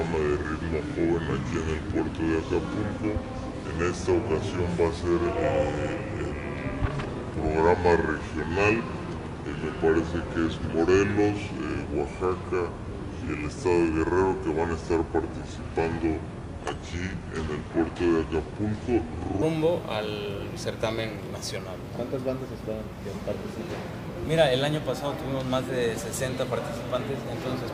de ritmo joven aquí en el puerto de Acapulco. En esta ocasión va a ser el programa regional eh, me parece que es Morelos, eh, Oaxaca y el estado de Guerrero que van a estar participando aquí en el puerto de Acapulco rumbo al certamen nacional. ¿Cuántas bandas están que Mira, el año pasado tuvimos más de 60 participantes, entonces